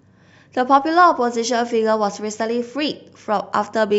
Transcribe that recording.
the popular opposition figure was recently freed fraud after being